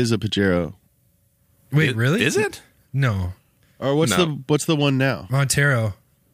a Pajero. Wait, It- really? Is it? No, Or what's No. the what's the one now? Montero,